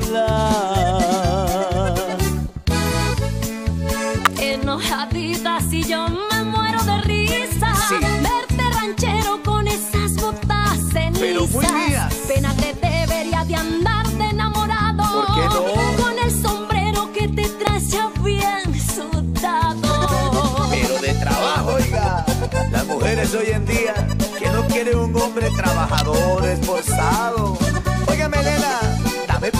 Enojadita si yo me muero de risa. Verte ranchero con esas botas cenizas. Pero muy mías. Pena te debería de andar enamorado. Con el sombrero que te trae ya bien sudado. Pero de trabajo, oiga. Las mujeres hoy en día que no quieren un hombre trabajador, esforzado